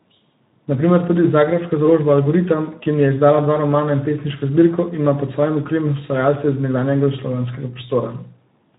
Na primer tudi zagrebška založba Algoritam, ki mi je izdala dva romana in pesniško zbirko, ima pod svojim okriljem ustvarjalce z nekdanjega jugoslovanskega prostora.